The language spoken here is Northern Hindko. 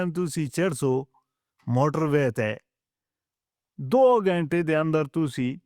ٹیم تسی چڑسو موٹر وے تے دو گھنٹے دے اندر تسی